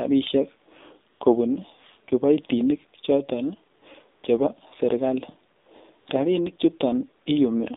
rapishek kobun kiboitinik choto chebo serikali rapinik chuton iyumi